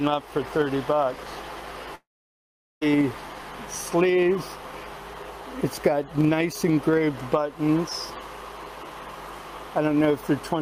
not for 30 bucks. the sleeves it's got nice engraved buttons. I don't know if they're